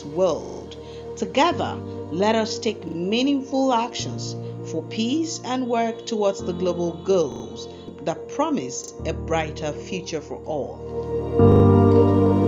world. Together, let us take meaningful actions for peace and work towards the global goals that promise a brighter future for all.